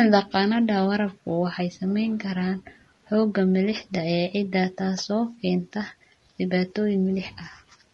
Dhaqannada waraabku waxay saamayn karaan xoogga milixda ee ciidda, taasoo keenta dhibaatooyin milix ah.